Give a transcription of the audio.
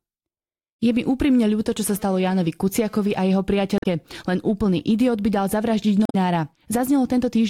Je mi úprimne ľúto, čo sa stalo Janovi Kuciakovi a jeho priateľke. Len úplný idiot by dal zavraždiť novinára. Zaznelo tento týždeň